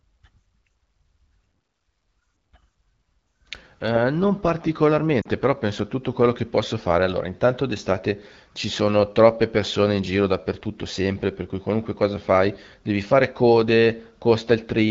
Eh, non particolarmente, però penso a tutto quello che posso fare. Allora, intanto d'estate ci sono troppe persone in giro dappertutto, sempre, per cui qualunque cosa fai devi fare code, costa il